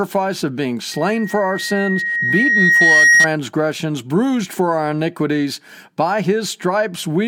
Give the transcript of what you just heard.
sacrifice of being slain for our sins, beaten for our transgressions, bruised for our iniquities. By his stripes we